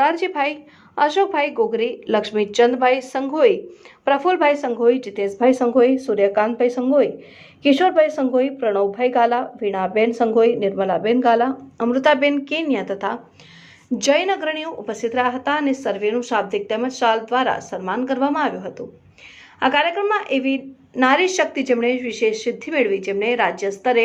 મોરારજીભાઈ Ashokbhai Gogri Laxmichandbhai Sanghoi Prafulbhai Sanghoi Jiteshbhai Sanghoi Suryakantbhai Sanghoi Kishorbhai Sanghoi Pranavbhai Gala Veenaben Sanghoi Nirmalaben Gala Amrutaben Kenya તથા જૈન અગ્રણીઓ ઉપસ્થિત રહ્યા હતા અને સર્વેનું શાબ્દિક તેમજ શાલ દ્વારા સન્માન કરવામાં આવ્યું હતું આ કાર્યક્રમમાં એવી નારી શક્તિ જેમણે વિશેષ સિદ્ધિ મેળવી જેમણે રાજ્ય સ્તરે